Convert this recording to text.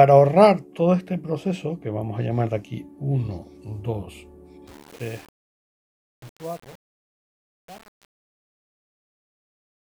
ahorrar todo este proceso, que vamos a llamar de aquí 1, 2, 3 y 4, vamos a introducir una nueva